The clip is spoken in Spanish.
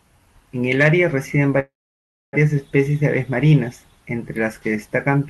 En el área residen varias especies de aves marinas, entre las que destacan